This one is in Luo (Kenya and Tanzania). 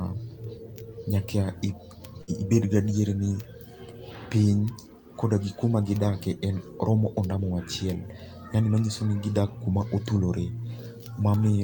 nyaka ibed gadier ni piny koda gi kuma gidakie oromo ondamo achiel manyiso ni gidak kuma othulore. Mamiyo